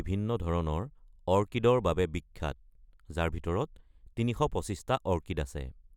বিভিন্ন ধৰণৰ অৰ্কিডৰ বাবে বিখ্যাত, যাৰ ভিতৰত ৩২৫টা অৰ্কিড আছে।